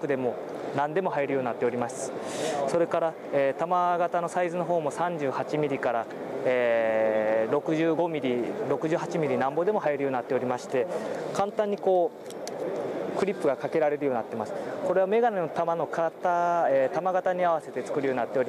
でも何でも入るようになっておりますそれから、えー、玉型のサイズの方も 38mm から、えー、65mm68mm なんぼでも入るようになっておりまして簡単にこうクリップがかけられるようになってますこれは眼鏡の玉の型、えー、玉型に合わせて作るようになっており